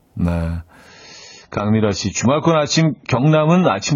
네. 강미라 씨, 주말권 아침 경남은 아침부터